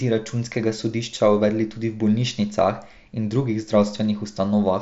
računskega sodišča uvedli tudi v bolnišnicah in drugih zdravstvenih ustanovah?